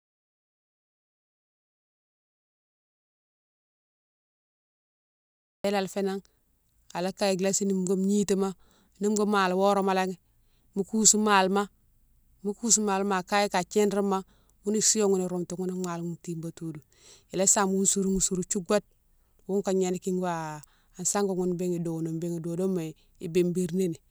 bélé ala fénan ala kaye lasinigo gnitima ni boughoune mali horéma lé mo kousou malima, mo kousi malima ma kaye ka thirine ma ghounou sighone ghoune i roumtou ghoune mali ghoune tibade toudou ila same ghoune sourou ni sourou thioubate ghoune ka gnéné kine wa sangui ghoune mbéne idouilni mbéne dodoma ibimbire nini.